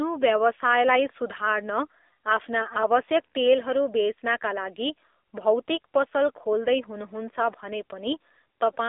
व्यवसायलाई सुधार्न आफ्ना आवश्यक तेलहरू बेच्नाका लागि भौतिक पसल खोल्दै हुनुहुन्छ भने पनि